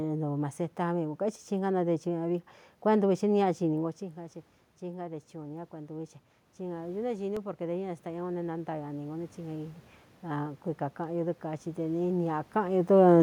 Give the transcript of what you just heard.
ntɨvɨ maseta an vi nū katsi tsi ngá nade ɨ ña vií a kuéꞌentu vi tɨ ni ñaꞌ xini ngo tsí ingá ce ti ingade ci u nī á kueꞌntūví ce tí āñū neéxīní u por kē dé ña e sta ña o ne nantaa ñani gu ne tsí ña ña kuikākaꞌan ño dɨ́ ka ti te nni akaꞌan o